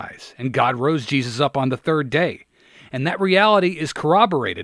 eyes, and God rose Jesus up on the third day. And that reality is corroborated